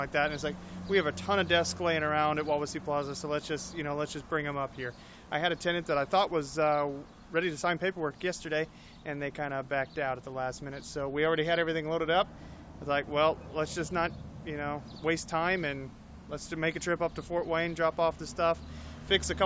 like that?" And it's like we have a ton of desks laying around at Wallasey Plaza, so let's just you know let's just bring them up here. I had a tenant that I thought was uh, ready to sign paperwork yesterday, and they kind of backed out at the last minute. So we already had everything loaded up. I was like, well, let's just not, you know, waste time and let's make a trip up to Fort Wayne, drop off the stuff, fix a